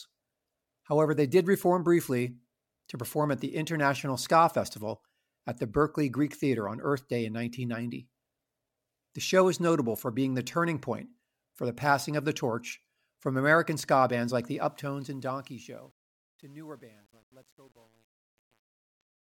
However, they did reform briefly to perform at the International Ska Festival at the Berkeley Greek Theater on Earth Day in 1990. The show is notable for being the turning point for the passing of the torch from American ska bands like the Uptones and Donkey Show to newer bands like Let's Go Bowling and Gangster Fun.